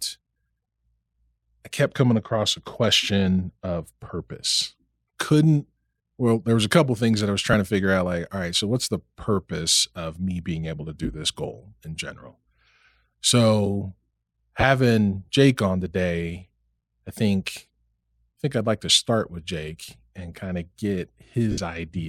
I kept coming across a question of purpose. Couldn't well, there was a couple things that I was trying to figure out like, all right, so what's the purpose of me being able to do this goal in general? So having Jake on today, I think I think I'd like to start with Jake and kind of get his idea